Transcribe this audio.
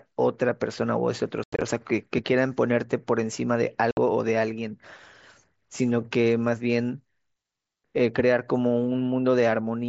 otra persona o ese otro ser. O sea, que, que quieran ponerte por encima de algo o de alguien, sino que más bien eh, crear como un mundo de